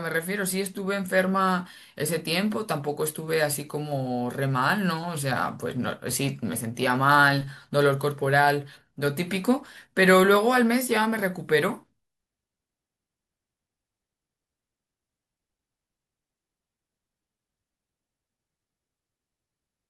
me refiero, sí estuve enferma ese tiempo, tampoco estuve así como re mal, ¿no? O sea, pues no, sí, me sentía mal, dolor corporal, lo típico, pero luego al mes ya me recupero.